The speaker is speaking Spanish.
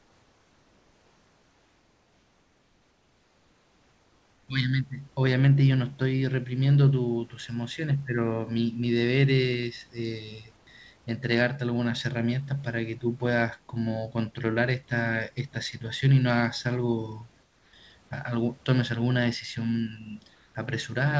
obviamente, obviamente yo no estoy reprimiendo tu- tus emociones, pero mi, mi deber es... eh, entregarte algunas herramientas para que tú puedas como controlar esta, esta situación y no hagas algo a- algo- tomes alguna decisión apresurada